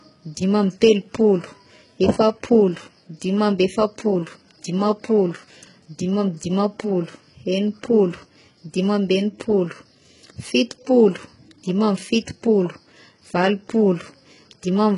dimy amby telopolo, efapolo, dimy amby efapolo, dimapolo, dimy amby dimapolo, egnipolo, dimy amby egnipolo, fitopolo, dimy amby fitopolo, valopolo, dimy amby